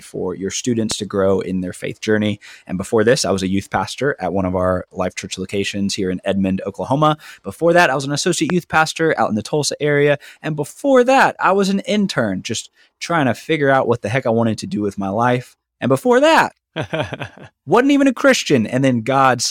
for your students to grow in their faith journey. And before this, I was a youth pastor at one of our Life Church locations here in Edmond, Oklahoma. Before that, I was an associate youth pastor out in the Tulsa area. And before that, I was an intern just trying to figure out what the heck I wanted to do with my life. And before that, wasn't even a Christian. And then God